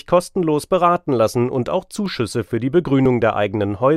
kostenlos beraten lassen und auch Zuschüsse für die Begrünung der eigenen